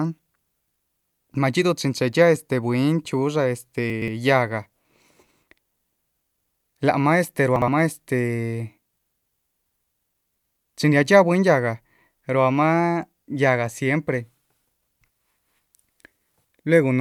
madxíduh chin chéhe dxiáha bwín chxíudxa este yáhga lac mah este ruahmah este chin riadxiáha bwín yáhga. ruámah yáhga siempre, lueg